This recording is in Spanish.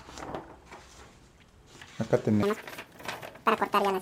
acá tenemos para cortar ya las